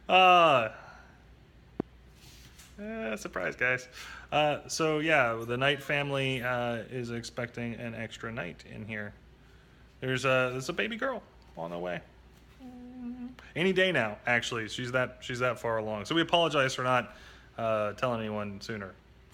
Uh, eh, surprise, guys. Uh, so, yeah, the Knight family uh, is expecting an extra Knight in here. There's a, there's a baby girl on the way. Mm-hmm. Any day now, actually. She's that she's that far along. So we apologize for not uh, telling anyone sooner.